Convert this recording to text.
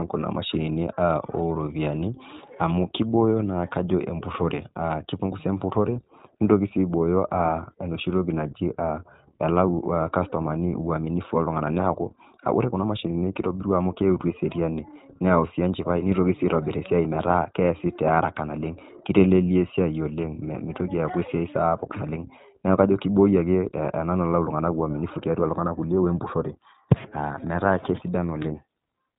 kuna mashinini ooropiyiani, amu kibooyo naa kajo emburrore. Kipungusa emburrore, nitoki sii aibooyo enoshi toki naji elayu orkastomani uaminifu ooltunganak. Neeku wore kuna mashinini kitobiru amu keetu eseriani. Neyau sii enchipae, nitoki sii aitobir esiai metaa keesi tiaraka naleng. Kitelelia esiai oleng'. Mitoki aaku esiai sapuk naleng. Neeku kajo kiboi ake ena nalayu iltunganak uaminifu tiatua iltunganak kulie, wemburtore.